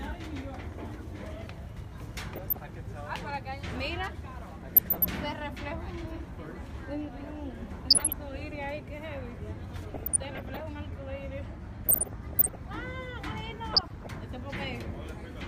Mira, se refleja un, un, un, un ir iris ahí que heavy te reflejo un que voy a ir. ¡Ah, no! Este porque